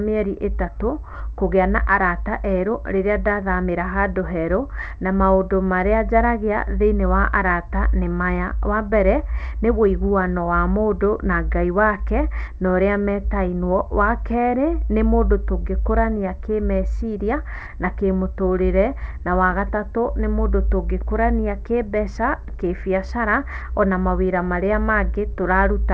mĩeri ĩtatũ kũgĩa na arata erũ rĩrĩa ndathamĩra handũ herũ na maũndũ marĩa njaragia thĩiniĩ wa arata nĩ maya. Wa mbere nĩ wĩiguano wa mũndũ na Ngai wake na ũrĩa metainwo. Wa kerĩ nĩ mũndũ tũngĩkũrania kĩmeciria na kĩmũtũrĩre na wagatatũ nĩ mũndũ tũngĩkũrania kĩmbeca, kĩbiacara ona mawĩra marĩa mangĩ tũraruta